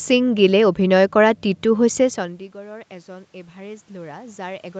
সিং গিলে অভিনয় কৰা টিটু হৈছে চণ্ডিগড়ৰ এজন এভাৰেজ ল'ৰা যাৰ এগৰাকী